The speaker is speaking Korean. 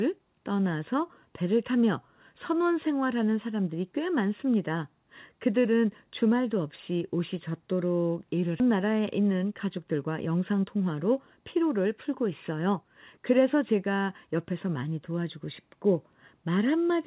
떠나서 배를 타며 선원 생활하는 사람들이 꽤 많습니다. 그들은 주말도 없이 옷이 젖도록 일을 나라에 있는 가족들과 영상통화로 피로를 풀고 있어요. 그래서 제가 옆에서 많이 도와주고 싶고 말 한마디라도